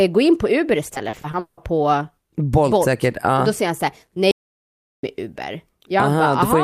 gå in på Uber istället, för han var på Bolt, Bolt. säkert. Ja. Och då säger han så här, nej med Uber. Jag Aha, bara, du får aha, inga